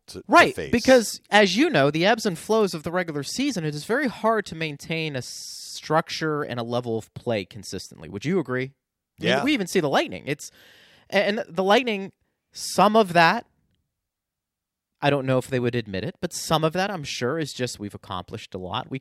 to, right, to Because, as you know, the ebbs and flows of the regular season, it is very hard to maintain a structure and a level of play consistently. Would you agree? Yeah. we even see the Lightning. It's and the Lightning, some of that, I don't know if they would admit it, but some of that I'm sure is just we've accomplished a lot. We